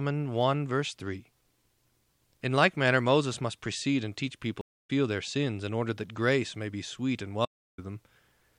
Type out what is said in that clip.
1 verse 3. In like manner, Moses must precede and teach people feel their sins in order that grace may be sweet and welcome them.